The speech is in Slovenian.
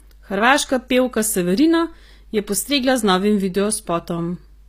Hrvaška pevka Severina je postregla z novim videospotom.